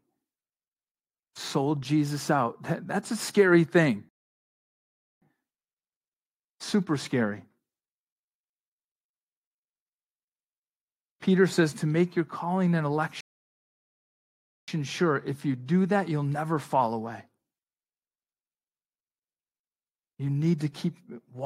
sold Jesus out. That, that's a scary thing. Super scary. Peter says to make your calling and election sure. If you do that, you'll never fall away. You need to keep